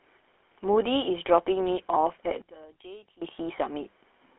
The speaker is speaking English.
Moody is dropping me off at the J T C Summit